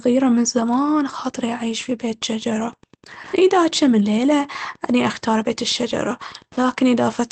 صغيرة من زمان خاطري أعيش في بيت شجرة. إذا جم من ليلة أني أختار بيت الشجرة، لكن إذا فترة